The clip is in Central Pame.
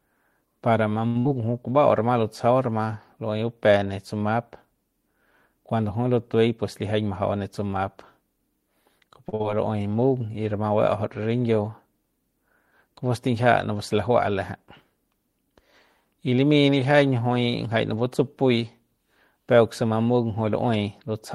Para mamung jui kubaꞌau rama lutsajau rama luꞌuey bupe ne tsumaꞌap kuando jui lutuey pues lijiañ majau ne tsumaꞌap kupu luꞌuey mung y rama baꞌajauts re rinyiu kupu stinjia napu slajua lꞌeje y limi niljiañ jai napu tsupui peuk se mamung jui lueꞌuei lutsajau